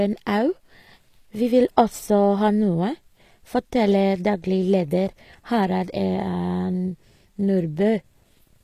au - vi vil også ha noe!" forteller daglig leder Harald E. Nordbø.